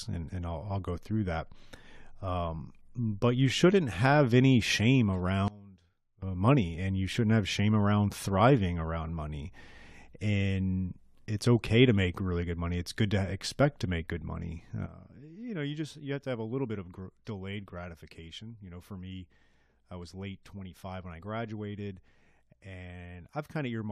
and, and I'll, I'll go through that. Um, but you shouldn't have any shame around uh, money, and you shouldn't have shame around thriving around money. And it's okay to make really good money. It's good to expect to make good money. Uh, you know, you just you have to have a little bit of gr- delayed gratification. You know, for me, I was late 25 when I graduated, and I've kind of